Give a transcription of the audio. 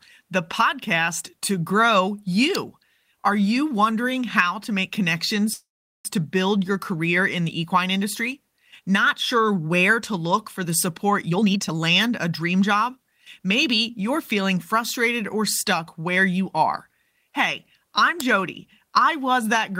the podcast to grow you. Are you wondering how to make connections to build your career in the equine industry? Not sure where to look for the support you'll need to land a dream job? Maybe you're feeling frustrated or stuck where you are. Hey, I'm Jodi. I was that